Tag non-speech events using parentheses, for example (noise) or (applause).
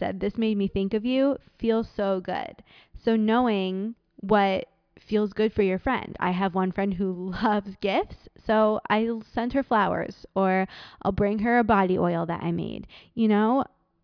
said, This made me think of you, feels so good. So, knowing what feels good for your friend. I have one friend who (laughs) loves gifts, so I'll send her flowers or I'll bring her a body oil that I made, you know?